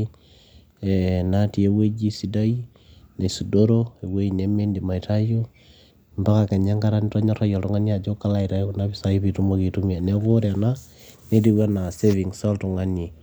eh natii ewueji sidai nisudoro ewueji nimindim aitayu mpaka kenya enkata nitonyorrayie oltung'ani ajo kalo aitayu kuna pisai piitumoki aitumia neeku ore ena netiu enaa savings oltung'ani